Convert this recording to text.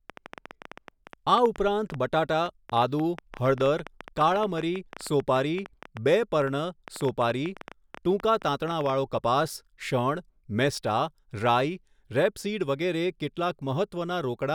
આ ઉપરાંત બટાટા, આદુ, હળદર, કાળા મરી, સોપારી, 'બે' પર્ણ સોપારી, ટૂંકા તાંતણા વાળો કપાસ, શણ, મેસ્ટા, રાઈ, રેપસીડ વગેરે કેટલાક મહત્ત્વના રોકડા